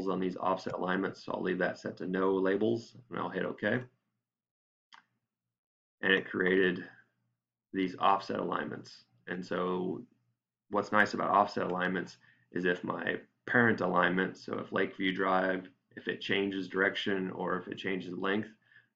on these offset alignments, so I'll leave that set to no labels, and I'll hit OK. And it created these offset alignments. And so what's nice about offset alignments is if my parent alignment, so if Lakeview Drive, if it changes direction or if it changes length,